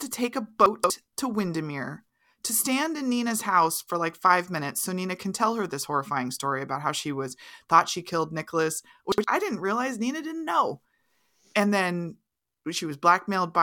to take a boat to Windermere to stand in Nina's house for like five minutes so Nina can tell her this horrifying story about how she was thought she killed Nicholas, which I didn't realize Nina didn't know. And then she was blackmailed